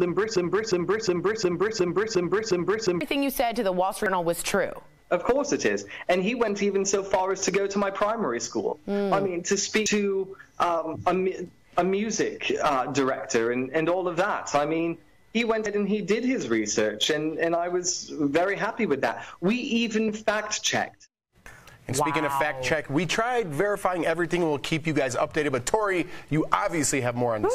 everything you said to the Wall Street Journal was true. Of course it is. And he went even so far as to go to my primary school. Mm. I mean, to speak to um, a a music uh, director and, and all of that. I mean, he went ahead and he did his research, and, and I was very happy with that. We even fact checked and speaking wow. of fact check, we tried verifying everything. We'll keep you guys updated. But Tori, you obviously have more on the